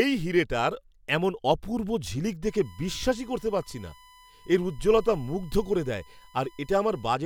এই হিরেটার এমন অপূর্ব ঝিলিক দেখে বিশ্বাসই করতে পারছি না! এর উজ্জ্বলতা মুগ্ধ করে দেয়, আর এটা আমার বাজেটের